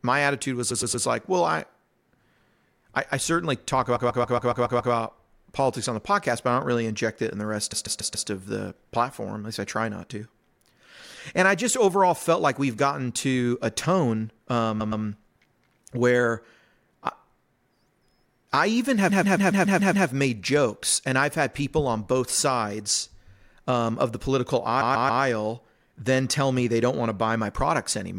my attitude was like, well, I, I, I certainly talk about politics on the podcast, but I don't really inject it in the rest of the platform. At least I try not to. And I just overall felt like we've gotten to a tone um, where I, I, even have made jokes, and I've had people on both sides um, of the political aisle then tell me they don't want to buy my products